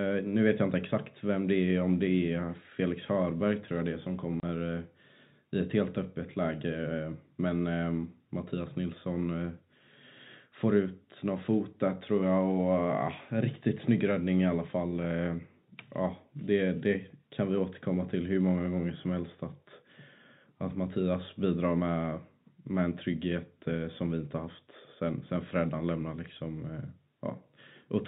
eh, nu vet jag inte exakt vem det är, om det är Felix Hörberg tror jag det är som kommer eh, i ett helt öppet läge. Eh, men Mattias Nilsson får ut någon fot där tror jag och ja, ah, riktigt snygg räddning i alla fall ja, det, det kan vi återkomma till hur många gånger som helst att, att Mattias bidrar med, med en trygghet eh, som vi inte haft sen, sen Freddan lämnade. Liksom, eh, ja,